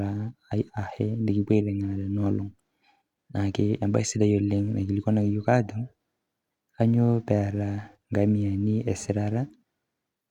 Tena oleng naa mbae sidai naikilikuanaki eyiol Ajo kainyio peeta ngamiani esita